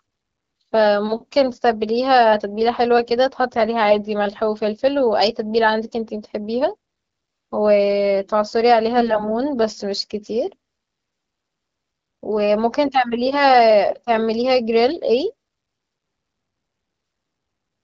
فممكن تتبليها تتبيلة حلوة كده تحطي عليها عادي ملح وفلفل واي تتبيلة عندك انتي بتحبيها وتعصري عليها ليمون بس مش كتير وممكن تعمليها تعمليها جريل ايه